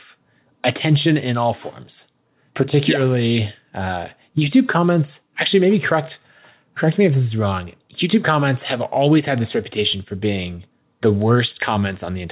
attention in all forms, particularly yes. uh, YouTube comments. Actually, maybe correct correct me if this is wrong. YouTube comments have always had this reputation for being the worst comments on the